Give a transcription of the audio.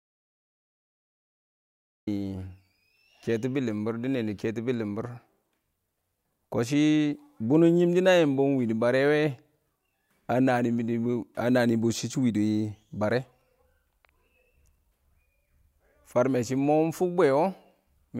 keto bɪ limbir keto bɪ limbir ksshi bunnum yimshi na yɪmbɔ iɪng wɪɪn dɪ bare wɛ a nanibu shɪ shɪ wɪɪn dɪ fare farmɛ shɪ ingms iɪng fork nwe